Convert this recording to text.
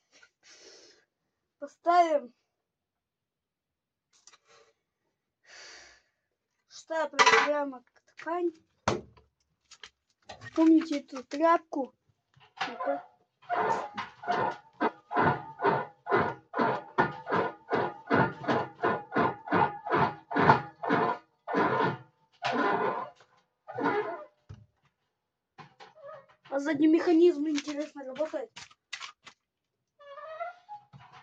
поставим штаб прямо к ткань. Помните эту тряпку? а задний механизм интересно работает.